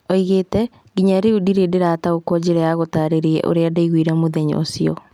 Oigĩte "nginyagia rĩu ndĩrĩ ndĩrataũkwo njĩra ya gũtarĩria ũrĩa ndaiguire mũthenya ũcio "